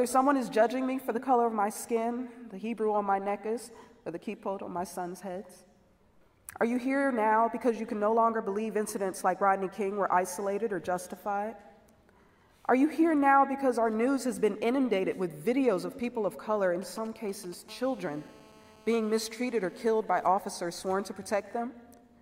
someone is judging me for the color of my skin, the Hebrew on my neck is, or the kippot on my son's heads. Are you here now because you can no longer believe incidents like Rodney King were isolated or justified? Are you here now because our news has been inundated with videos of people of color, in some cases children, being mistreated or killed by officers sworn to protect them?